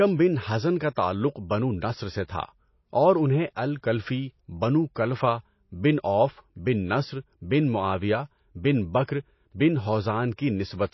بن حزن کا تعلق بنو نصر سے تھا اور انہیں الکلفی، بنو کلفہ بن عوف بن نصر بن معاویہ بن بَكْر بن ہوزان کی نسبت